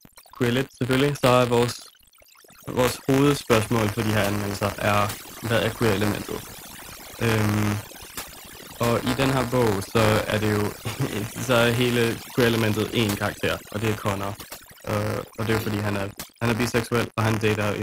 Quillet selvfølgelig, så er vores, vores hovedspørgsmål for de her anmeldelser er, hvad er queer-elementet? Øhm, og i den her bog, så er det jo så er hele queer-elementet en karakter, og det er Connor. Øh, og det er jo fordi, han er, han er biseksuel, og han dater en